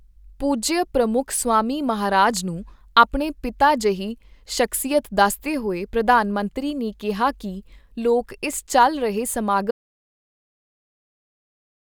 ਪੂਜਯ ਪ੍ਰਮੁੱਖ ਸਵਾਮੀ ਮਹਾਰਾਜ ਨੂੰ ਆਪਣੇ ਪਿਤਾ ਜਿਹੀ ਸ਼ਖ਼ਸੀਅਤ ਦੱਸਦੇ ਹੋਏ ਪ੍ਰਧਾਨ ਮੰਤਰੀ ਨੇ ਕਿਹਾ ਕੀ ਲੋਕ ਇਸ ਚੱਲ ਰਹੇ ਸਮਾਗਮ ਦੇਣ